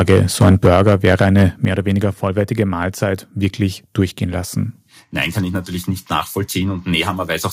so ein Burger wäre eine mehr oder weniger vollwertige Mahlzeit, wirklich durchgehen lassen? Nein, kann ich natürlich nicht nachvollziehen und Nehammer weiß auch